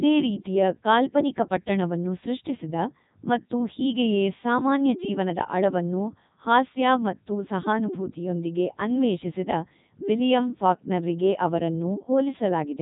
ಇದೇ ರೀತಿಯ ಕಾಲ್ಪನಿಕ ಪಟ್ಟಣವನ್ನು ಸೃಷ್ಟಿಸಿದ ಮತ್ತು ಹೀಗೇಯೇ ಸಾಮಾನ್ಯ ಜೀವನದ ಅಳವನ್ನು ಹಾಸ್ಯ ಮತ್ತು ಸಹಾನುಭೂತಿಯೊಂದಿಗೆ ಅನ್ವೇಷಿಸಿದ ವಿಲಿಯಂ ಫಾಕ್ನರ್‌ರಿಗೆ ಅವರನ್ನು ಹೋಲಿಸಲಾಗಿದೆ.